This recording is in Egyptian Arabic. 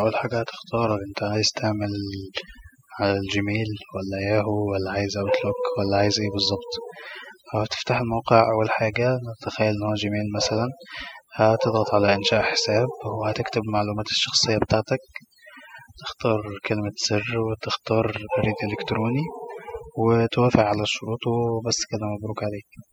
اول حاجه هتختار انت عايز تعمل علي الجيميل ولا ياهو ولا عايز اوت لوك ولا عايز أي بالظبط وهتفتح الموقع اول حاجه, هنتخيل ان هو جيميل مثلا هتضغط علي انشاء حساب وهتكتب المعلومات الشخصيه بتاعتك هتختار كلمة سر وتختار بريد الكتروني وتوافق علي شروطه وبس كدا مبروك عليك